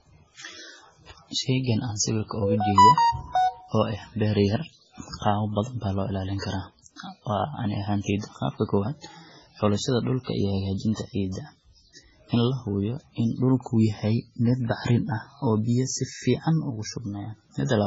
sheygan an sawirka oga jeedo oo eh bereya qabab badan ba loo ilaaliya, ani ahanteyda. qabka kobaad; xulashada dhulka iyo hagajinta ciida, in la hubiyo in dhulku yahay mid bacrin ah oo biya sifican ogu shub maya, Mida